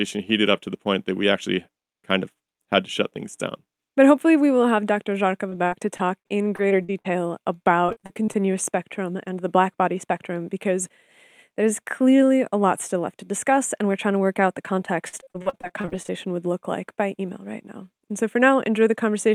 heated up to the point that we actually kind of had to shut things down. But hopefully, we will have Dr. Zharkova back to talk in greater detail about the continuous spectrum and the black body spectrum because there's clearly a lot still left to discuss, and we're trying to work out the context of what that conversation would look like by email right now. And so, for now, enjoy the conversation